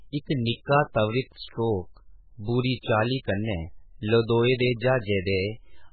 इक निक्का, त्वरित स्ट्रोक बुरी चाल्ली कन्नै लदोए दे ज्हाजै दे